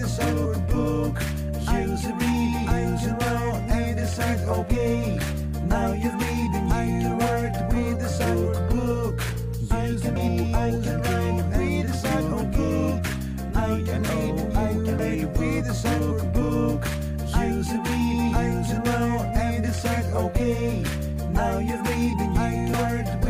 a cycle book. I can read, I can to write, and decide, okay. Now you're reading, I can write, read a cycle book. I can read, I can write, read a cycle book. I can read, I can write, read a cycle book. Okay. Now you're reading, you write